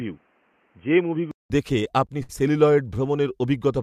review যে movie গুলো দেখে আপনি সেলুলয়েড ভ্রমণের অভিজ্ঞতা